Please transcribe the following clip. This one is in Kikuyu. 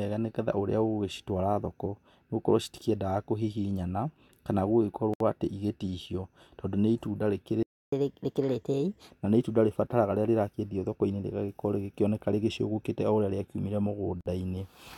wega, nĩgetha ũrĩa ũgũcitwara thoko, nĩgũkorwo citikĩendaga kũhihinyana, kana gũgĩkorwo atĩ ĩgĩtihĩo, tondũ nĩ ĩtunda rĩkĩrĩ rĩtĩi na nĩ ĩtunda rĩbataraga rĩrĩa rĩrakĩendio thoko-inĩ rĩgĩkĩoneka rĩgĩcogokĩte wega o ũrĩa rĩakiumire mũgũnda-inĩ.